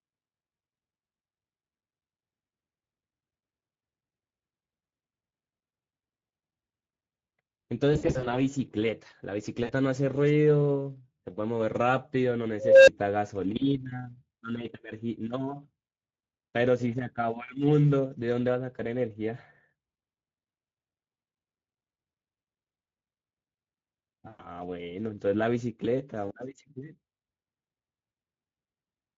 Entonces, que es una bicicleta. La bicicleta no hace ruido, se puede mover rápido, no necesita gasolina, no necesita energía, no. Pero si se acabó el mundo, ¿de dónde va a sacar energía? Ah, bueno, entonces la bicicleta, una bicicleta.